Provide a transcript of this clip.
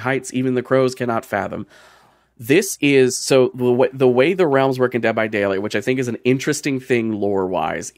heights even the crows cannot fathom this is so the way, the way the realms work in Dead by Daylight, which I think is an interesting thing lore wise,